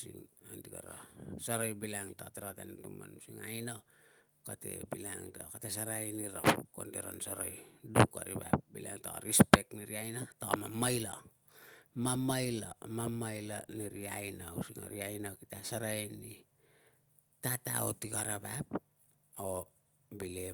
using an ti kara sarai bilangang ta tara kate anutuman, using a aina kate bilangang ta kate asereai nira puk anti karan sarai duk, ari vap. Bilangang ta respect niri aina, taka mamaila, mamaila, mamaila niri aina using ri aina kita asereai ni tataot i kara vap o bilei